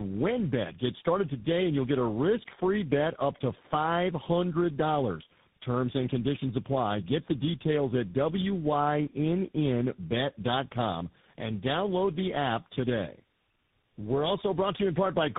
WynnBET. Get started today and you'll get a risk free bet up to $500. Terms and conditions apply. Get the details at WYNNBet.com and download the app today. We're also brought to you in part by